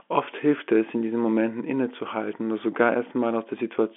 Oft hilft es, in diesen Momenten innezuhalten oder sogar erstmal aus der Situation